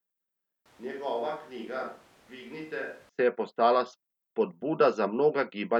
Njegova knjiga Dvignite se je postala spodbuda za mnoga gibanja